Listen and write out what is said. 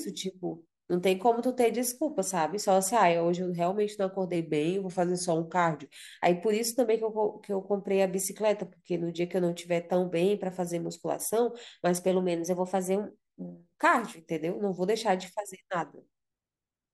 tipo, não tem como tu ter desculpa, sabe? Só assim, ah, hoje eu realmente não acordei bem, eu vou fazer só um cardio. Aí por isso também que eu, co- que eu comprei a bicicleta, porque no dia que eu não tiver tão bem para fazer musculação, mas pelo menos eu vou fazer um, um cardio, entendeu? Não vou deixar de fazer nada.